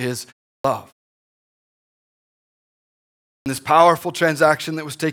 is love. And this powerful transaction that was taking